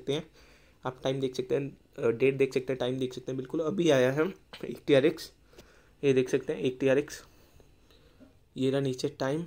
सकते हैं आप टाइम देख सकते हैं डेट देख सकते हैं टाइम देख सकते हैं बिल्कुल अभी आया है एक टी ये देख सकते हैं एक टी आर एक्स ये रहा नीचे टाइम